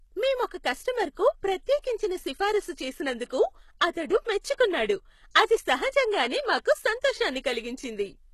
మేం ఒక కస్టమర్కు ప్రత్యేకించిన సిఫారసు చేసినందుకు అతడు మెచ్చుకున్నాడు, అది సహజంగానే మాకు సంతోషాన్ని కలిగించింది.